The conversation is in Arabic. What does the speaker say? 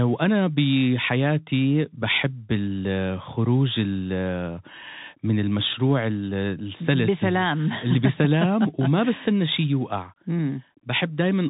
وانا بحياتي بحب الخروج من المشروع السلس بسلام اللي بسلام وما بستنى شيء يوقع مم. بحب دائما